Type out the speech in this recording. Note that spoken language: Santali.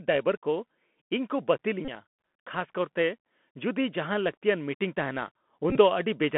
ᱰᱨᱟᱭᱵᱷᱟᱨ ᱠᱚ ᱤᱧ ᱠᱚ ᱵᱟᱹᱛᱤᱞᱤᱧᱟᱹ, ᱠᱷᱟᱥᱠᱟᱨᱛᱮ ᱡᱩᱫᱤ ᱡᱟᱦᱟᱱ ᱞᱟᱹᱠᱛᱤᱭᱟᱱ ᱢᱤᱴᱤᱝ ᱛᱟᱦᱮᱱᱟ ᱩᱱᱫᱚ ᱟᱹᱰᱤ